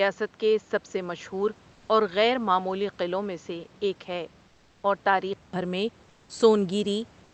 ریاست کے سب سے مشہور اور غیر معمولی قلعوں میں سے ایک ہے اور تاریخ بھر میں سون گیری